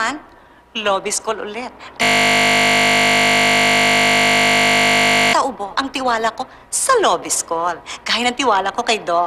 Lobby's call ulit. Dahil basta ubo ang tiwala ko sa lobby's call. Kahit ang tiwala ko kay Doc.